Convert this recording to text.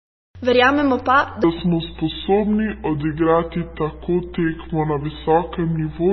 Verjamemo pa, da smo sposobni odigrati tako tekmo na visokem nivoju